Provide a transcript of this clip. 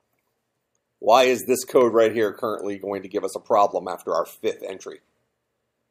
Why is this code right here currently going to give us a problem after our fifth entry?